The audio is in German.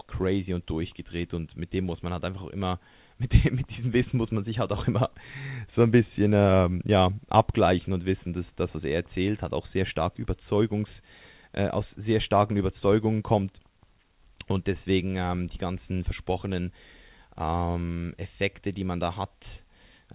crazy und durchgedreht und mit dem muss man halt einfach immer, mit, dem, mit diesem Wissen muss man sich halt auch immer so ein bisschen ähm, ja, abgleichen und wissen, dass das, was er erzählt, hat auch sehr stark Überzeugungs, äh, aus sehr starken Überzeugungen kommt und deswegen ähm, die ganzen versprochenen ähm, Effekte, die man da hat,